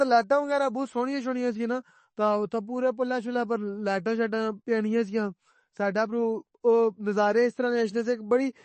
لیتاں وغیرہ بہت سوہنیاں شونیاں سیاں نہ تہ اتھے پورے پلاں شولاں پرلائٹاں شائٹاں پنیاں سیاں، ساڈے اپروں نظارے اِس طرح نے اشنے سے اک بڑی